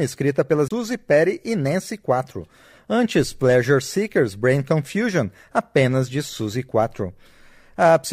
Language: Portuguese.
escrita pelas Suzy Perry e Nancy 4. Antes, Pleasure Seekers, Brain Confusion, apenas de Suzy 4. A